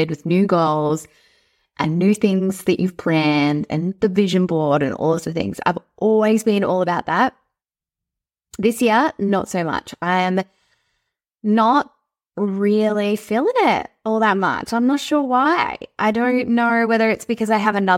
with new goals and new things that you've planned and the vision board and all sorts of things. I've always been all about that. This year, not so much. I am not really feeling it all that much. I'm not sure why. I don't mm. know whether it's because I have another